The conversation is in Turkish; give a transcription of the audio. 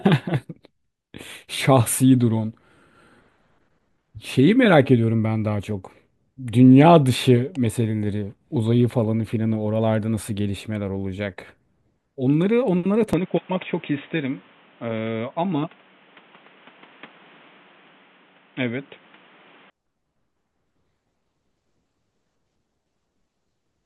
şahsi drone. Şeyi merak ediyorum ben daha çok. Dünya dışı meseleleri, uzayı falanı filanı oralarda nasıl gelişmeler olacak? Onları onlara tanık olmak çok isterim. Ee, ama evet.